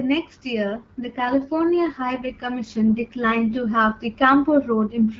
next year, the California Highway Commission declined to have the Campo road